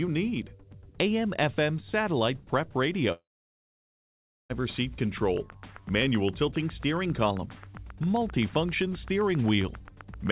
you need. AM-FM satellite prep radio, driver seat control, manual tilting steering column, multifunction steering wheel, manual